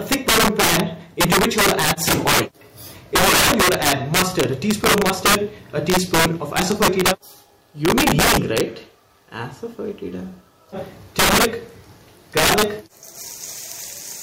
thick bottom pan into which you want to add some oil. In the oil you want to add mustard, a teaspoon of mustard, a teaspoon of asafoetida. You mean hing, right? Asafoetida. Turmeric, garlic,